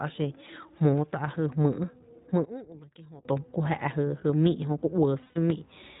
xen jmoo tá’ jmýý’ üü’ lɇ ki jö ku jⱥ´jy mii’, ki jö ku uɇɇ míí’